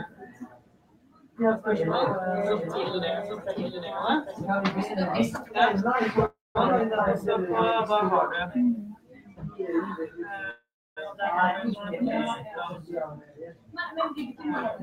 spørsmål eh, hva har du? Eh, Statistikk